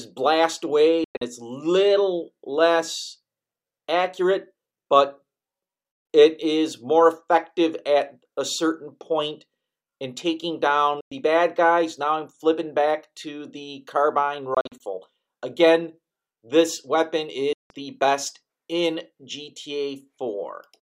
just blast away and it's little less accurate, but it is more effective at a certain point in taking down the bad guys. Now I'm flipping back to the carbine rifle. Again, this weapon is the best in GTA 4.